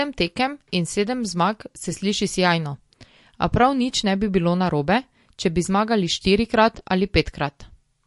tekem in sedem zmag se sliši sijajno, a prav nič ne bi bilo narobe, če bi zmagali štirikrat ali petkrat.